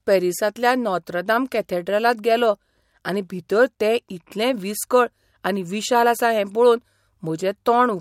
पॅरिसांतल्या Notre Dame कॅथेड्रलांत गेलों आनी भितर तें इतलें विसकळ आनी विशाल आसा हें पळोवन म्हजें तोंड